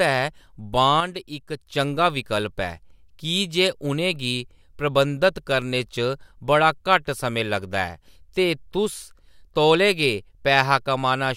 bond इक चंगा विकल्प ऐ की जे उʼनें गी प्रबंधत करने च बड़ा घट्ट समें लगदा ऐ ते तुस तौले गे पैहा कमाना